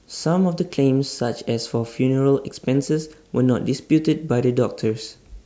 some of the claims such as for funeral expenses were not disputed by the doctors